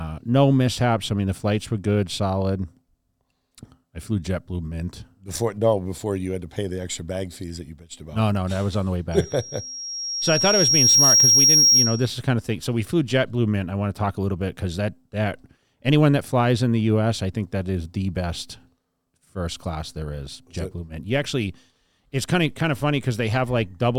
uh, no mishaps. I mean, the flights were good, solid. I flew JetBlue Mint before. No, before you had to pay the extra bag fees that you bitched about. No, no, that was on the way back. So I thought I was being smart because we didn't, you know, this is kind of thing. So we flew JetBlue Mint. I want to talk a little bit because that that anyone that flies in the U.S. I think that is the best first class there is. JetBlue Mint. You actually, it's kind of kind of funny because they have like double